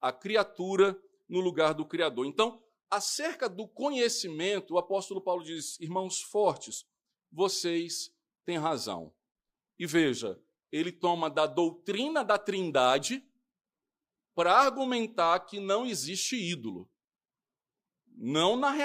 a criatura no lugar do Criador. Então, acerca do conhecimento, o apóstolo Paulo diz: irmãos fortes, vocês têm razão. E veja, ele toma da doutrina da Trindade, para argumentar que não existe ídolo. Não na